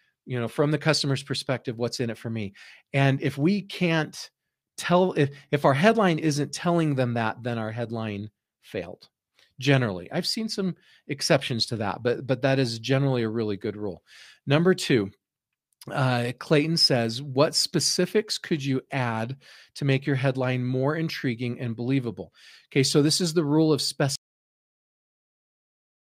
you know, from the customer's perspective, what's in it for me? And if we can't tell, if, if our headline isn't telling them that, then our headline failed generally. I've seen some exceptions to that, but but that is generally a really good rule. Number two, uh, Clayton says, "What specifics could you add to make your headline more intriguing and believable?" Okay, so this is the rule of specificity. get